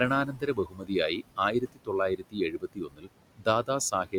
മരണാനന്തര ബഹുമതിയായി ആയിരത്തിത്തൊളളായിരത്തി എഴുപത്തിയൊന്നിൽ ദാദാസാഹേബ്